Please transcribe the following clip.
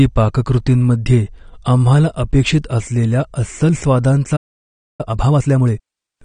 पाककृतींमध्ये आम्हाला अपेक्षित असलेल्या अस्सल स्वादांचा अभाव असल्यामुळे